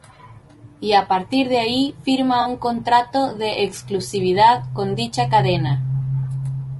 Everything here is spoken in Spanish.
Y a partir de ahí firma un contrato de exclusividad con dicha cadena.